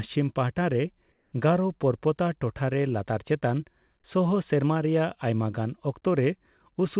ᱯᱩᱪᱷᱤᱢ ᱯᱟᱦᱟᱴᱟ ᱨᱮ, ᱜᱟᱨᱳ ᱯᱚᱨᱯᱚᱛᱟ ᱴᱚᱴᱷᱟ ᱨᱮ ᱞᱟᱛᱟᱨ ᱪᱮᱛᱟᱱ ᱥᱚᱦᱚᱸ, ᱥᱮᱨᱢᱟ ᱨᱮᱭᱟᱜ ᱟᱭᱢᱟᱜᱟᱱ ᱚᱠᱛᱚ ᱨᱮ ᱩᱥᱩᱞ